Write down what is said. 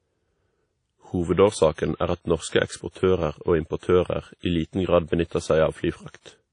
Hovedårsaken er at norske eksportører og importører i liten grad benytter seg av flyfrakt.